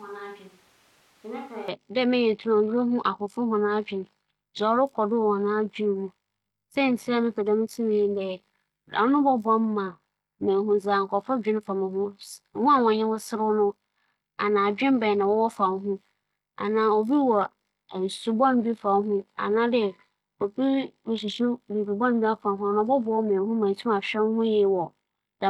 n'adwen kyɛn dɛ mobotum meenya tum a medze bͻkͻ ekyirkyirkyir. Siantsir nye dɛ, sɛ mutum kenkan nyimpa n'adwen a ͻno onyimpa biara osi m'enyim biara no mutum muhu adwempͻw a ͻwͻ ne tsirmu dɛ ͻwͻ adwen pa anaa adwen bͻn na motwe moho anaa mutum menye no yɛ edwuma anaa yesan. Ntsi ͻno bͻboa m'abrabͻ yie kyɛn dɛ